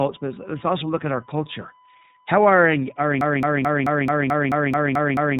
but let's also look at our culture. How are our,